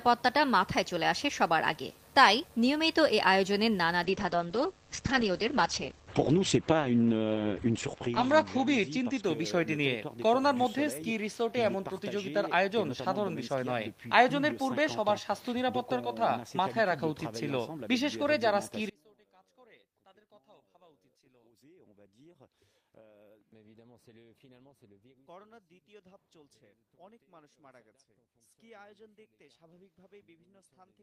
নিরাপত্তাটা মাথায় চলে আসে সবার আগে তাই নিয়মিত এ আয়োজনের নানা দ্বিধাদ্বন্দ্ব স্থানীয়দের মাঝে আমরা খুবই চিন্তিত বিষয়টি নিয়ে করোনার মধ্যে স্কি রিসোর্টে এমন প্রতিযোগিতার আয়োজন সাধারণ বিষয় নয় আয়োজনের পূর্বে সবার স্বাস্থ্য নিরাপত্তার কথা মাথায় রাখা উচিত ছিল বিশেষ করে যারা স্কি রিসোর্টে কাজ করে তাদের কথাও ভাবা উচিত ছিল করোনার দ্বিতীয় ধাপ চলছে অনেক মানুষ মারা গেছে স্কি আয়োজন দেখতে স্বাভাবিকভাবেই বিভিন্ন স্থান থেকে